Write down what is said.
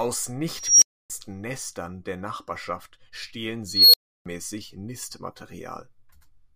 Aus nicht besetzten Nestern in der Nachbarschaft stehlen regelmäßig Nistmaterial.